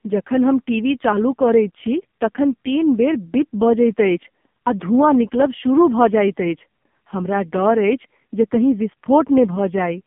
जखन हम टीवी चालू करैत छी, तखन तीन बेर बीप बजैत अछि आ धुआँ निकलब शुरू भऽ जाएत अछि। हमरा डर अछि जे कहीं विस्फोट न भ जाइ ।